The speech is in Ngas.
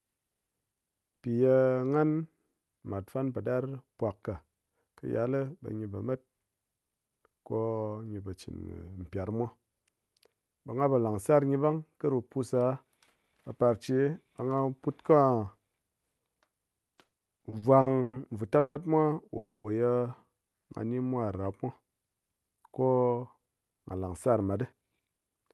ɓe-e nghan mat fan po ɗar pok ka, kɨ yal ɓe gyi po mat ko-o gyi po chin pyerm mwa ɓe ngan po langsar gyi ɓang kɨ ru pus ɗa ɓe parche ɓe ngha put kɨ ha, vwang vitat mwa koye ngha ni mwa rap mwa ko ngha langsar mat